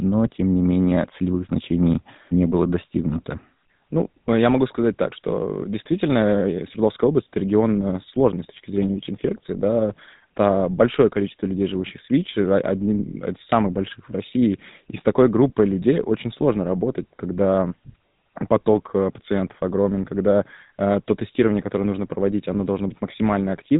но, тем не менее, целевых значений не было достигнуто. Ну, э, я могу сказать так, что действительно э, Свердловская область – это регион э, сложный с точки зрения ВИЧ-инфекции, да, это большое количество людей, живущих с ВИЧ, один из самых больших в России, и с такой группой людей очень сложно работать, когда поток пациентов огромен, когда э, то тестирование, которое нужно проводить, оно должно быть максимально активным.